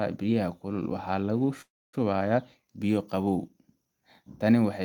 biyaha kulul, waxaana lagu shubaa biyo qabow. Tani waxay